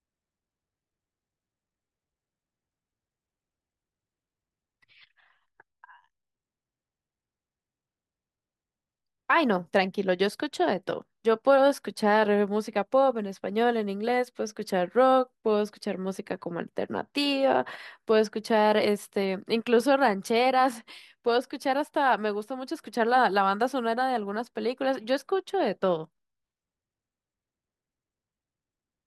Ay, no, tranquilo, yo escucho de todo. Yo puedo escuchar eh, música pop en español, en inglés, puedo escuchar rock, puedo escuchar música como alternativa, puedo escuchar este, incluso rancheras, puedo escuchar hasta, me gusta mucho escuchar la, la banda sonora de algunas películas. Yo escucho de todo.